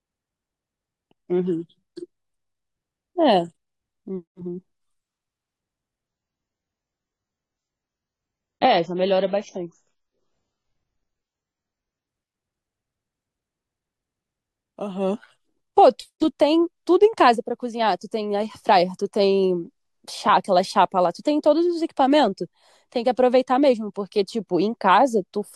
Uhum. É. Uhum. É, já melhora bastante. Aham. Pô, tu, tu tem tudo em casa pra cozinhar. Tu tem air fryer, tu tem chá, aquela chapa lá, tu tem todos os equipamentos. Tem que aproveitar mesmo, porque, tipo, em casa tu